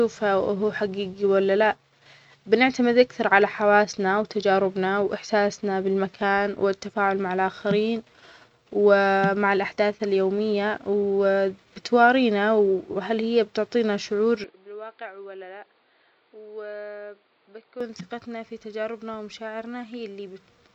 نشوفه وهو حجيجى ولا لا بنعتمد أكثر على حواسنا وتجاربنا وإحساسنا بالمكان والتفاعل مع الآخرين ومع الأحداث اليومية وبتوارينا وهل هي تعطينا شعور بالواقع ولا لا؟ وبتكون ثقتنا في تجاربنا ومشاعرنا هى اللى